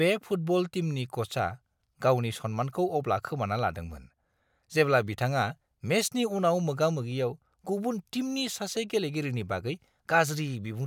बे फुटबल टीमनि क'चआ गावनि सन्मानखौ अब्ला खोमाना लादोंमोन, जेब्ला बिथाङा मेचनि उनाव मोगा-मोगियाव गुबुन टीमनि सासे गेलेगिरिनि बागै गाज्रि बिबुंथि